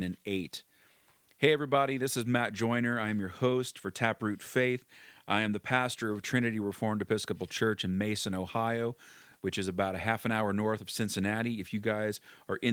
and 8. Hey, everybody, this is Matt Joyner. I am your host for Taproot Faith. I am the pastor of Trinity Reformed Episcopal Church in Mason, Ohio, which is about a half an hour north of Cincinnati. If you guys are in